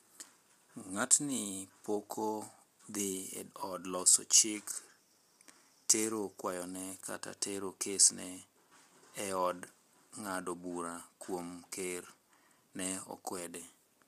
"Ng'atni poko dhi e od loso chik tero kwayo ne kata tero kes ne e od ng'ado bura kuom ker," ne okwede